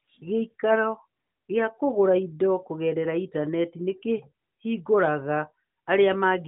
Gĩikaro kĩa kũgũra indo kũgerera Intaneti nĩ kĩhingũraga arĩa